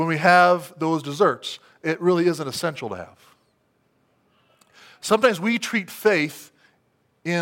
when we have those desserts. It really isn't essential to have. Sometimes we treat faith in